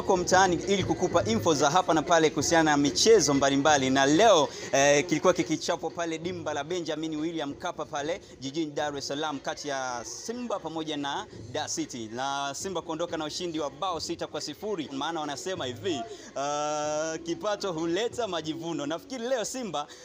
tuko mtaani ili kukupa info za hapa na pale kuhusiana na michezo mbalimbali Na leo eh, kilikuwa kikichapwa pale dimba la Benjamin William Mkapa pale jijini Dar es Salaam kati ya Simba pamoja na Dar City, na Simba kuondoka na ushindi wa bao sita kwa sifuri. Maana wanasema hivi uh, kipato huleta majivuno. Nafikiri leo Simba